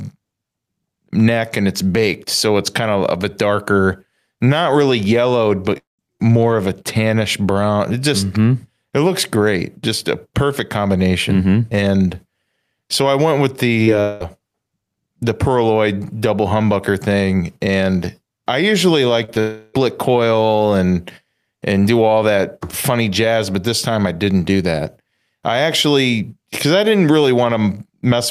neck and it's baked, so it's kind of of a darker, not really yellowed, but more of a tannish brown. It just mm-hmm. it looks great, just a perfect combination. Mm-hmm. And so I went with the uh, the pearloid double humbucker thing, and I usually like to split coil and and do all that funny jazz. But this time I didn't do that. I actually, because I didn't really want to mess